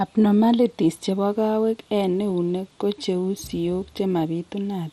Abnormalities chebo kawek en eunek ko cheu siok chemabitunatin